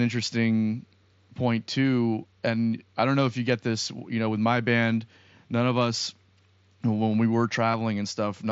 interesting Point two, and I don't know if you get this, you know, with my band, none of us when we were traveling and stuff, none